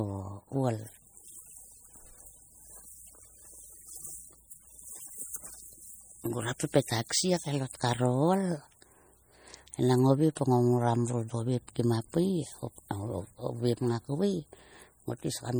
ool. Ngora pepet a ksie kaelot kar o ool. Enang o vep ko ngora mrot o vep kia pui. O vep ngak vui. Ngot is kam